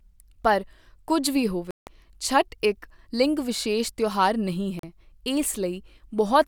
ਪਰ ਕੁੱਝ ਵੀ ਹੋਵੇ, ਛਠ ਇੱਕ ਲਿੰਗ ਵਿਸ਼ੇਸ਼ ਤਿਉਹਾਰ ਨਹੀਂ ਹੈ ਇਸ ਲਈ ਬਹੁਤ